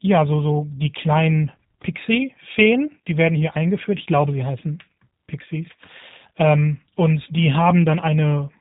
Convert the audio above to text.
Ja, so, so die kleinen Pixie-Feen, die werden hier eingeführt. Ich glaube, sie heißen Pixies. Ähm, und die haben dann eine